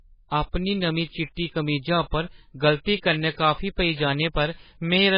अपनी नमीं चिट्टी कमीजा उप्पर गलती कन्नै कॉफी पेई जाने पर में